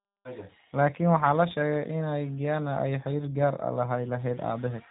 Laakiin waxaa la sheegay in Gianna ay xiriir gaar ah la lahayd aabaheed.